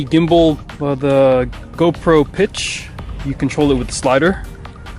gimbal, uh, the GoPro pitch, you control it with the slider,